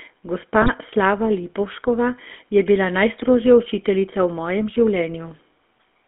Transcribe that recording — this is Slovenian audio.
Gospa Slava Lipovškova je bila najstrožja učiteljica v mojem življenju.